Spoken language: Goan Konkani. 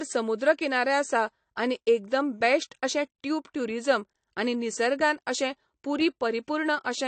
समुद्र किनारे आसा आनी एकदम बेश्ट अशें ट्यूब ट्युरिजम आनी निसर्गान अशें पुरी परिपूर्ण अशें